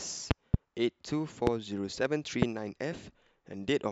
S eight two four Zero seven three nine F and Date of